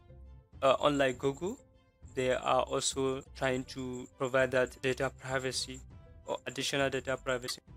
uh, unlike Google they are also trying to provide that data privacy or additional data privacy